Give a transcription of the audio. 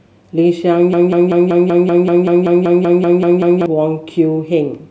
Lee Hsien Wong Quee Heng